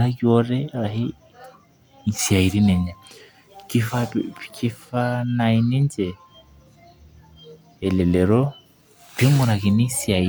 ituborika atee isiatin nenye kifaa naji elelero pee ingirakini